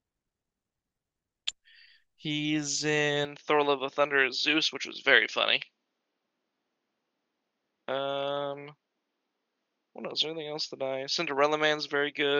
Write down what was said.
He's in Thor: Love of Thunder as Zeus, which was very funny. Um, what else? Anything else that I? Cinderella Man's very good.